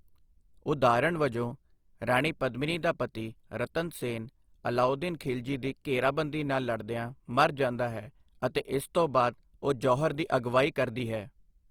ਉਦਾਹਰਣ ਵਜੋਂ, ਰਾਣੀ ਪਦਮਿਨੀ ਦਾ ਪਤੀ ਰਤਨ ਸੇਨ ਅਲਾਉਦੀਨ ਖ਼ਿਲਜੀ ਦੀ ਘੇਰਾਬੰਦੀ ਨਾਲ ਲੜਦਿਆਂ ਮਰ ਜਾਂਦਾ ਹੈ, ਅਤੇ ਇਸ ਤੋਂ ਬਾਅਦ ਉਹ ਜੌਹਰ ਦੀ ਅਗਵਾਈ ਕਰਦੀ ਹੈ।